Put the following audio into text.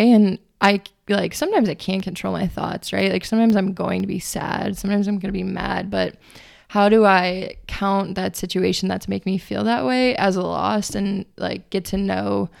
and I like sometimes I can't control my thoughts, right? Like sometimes I'm going to be sad, sometimes I'm going to be mad, but how do I count that situation that's make me feel that way as a loss and like get to know